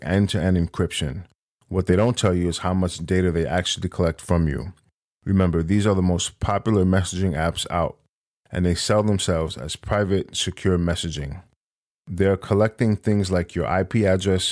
end to end encryption. What they don't tell you is how much data they actually collect from you. Remember, these are the most popular messaging apps out and they sell themselves as private secure messaging. They're collecting things like your IP address,